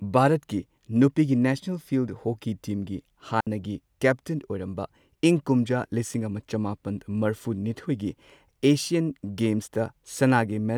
ꯚꯥꯔꯠꯀꯤ ꯅꯨꯄꯤꯒꯤ national field hockey ꯇꯤꯝꯒꯤ ꯍꯥꯟꯅꯒꯤ ꯀꯦꯞꯇꯦꯟ ꯑꯣꯏꯔꯝꯕ, ꯏꯪ ꯀꯨꯝꯖꯥ ꯂꯤꯁꯤꯡ ꯑꯃ ꯆꯃꯥꯄꯟ ꯃꯔꯐꯨ ꯅꯤꯊꯣꯏꯒꯤ ꯑꯦꯁꯤꯌꯟ ꯒꯦꯝꯁꯇ ꯁꯅꯥꯒꯤ